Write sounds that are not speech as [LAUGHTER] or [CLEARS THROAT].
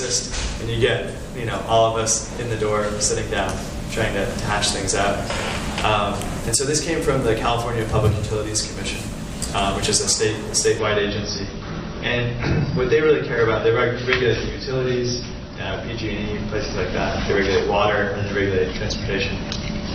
desist, and you get you know all of us in the door sitting down trying to, hash things out. Um, and so this came from the California Public Utilities Commission, uh, which is a state statewide agency. And [CLEARS THROAT] what they really care about, they reg regulate the utilities, uh, PG&E, places like that. They regulate water and they regulate transportation.